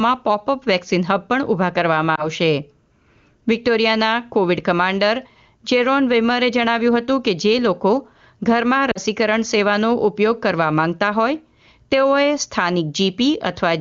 popup vaccine hub પણ ઊભા કરવામાં આવશે વિક્ટોરિયાના કોવિડ કમાન્ડર જેરોન વેમરે જણાવ્યું હતું કે જે લોકો ઘરમાં રસીકરણ સેવાનો ઉપયોગ કરવા માંગતા હોય તેઓએ સ્થાનિક જીપી અથવા